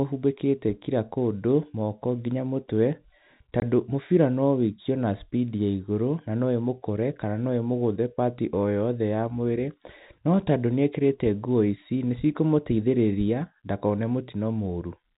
nĩcimũhumbĩkĩte kira kũndũ moko nginya mũtwe. Tondũ mũbira no wũikio na speed ya igũrũ, na no ũmũkore kana no ũmũgũthe part o yothe ya mwĩrĩ, no tondũ nĩekĩrĩte nguo ici nĩcikũmũteithĩrĩria ndakone mũtino mũru.